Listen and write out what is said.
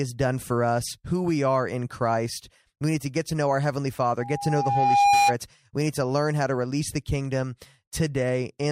has done for us, who we are in Christ. We need to get to know our Heavenly Father, get to know the Holy Spirit. We need to learn how to release the kingdom today in